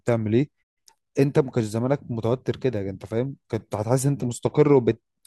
تعمل ايه انت ما كانش زمانك متوتر كده يعني، انت فاهم كنت هتحس ان انت مستقر وبت